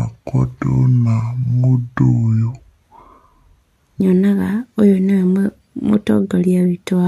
makwa ndona mũndũ ũyũ, nyonaga ũyũ nĩwe mũtongoria witũ wa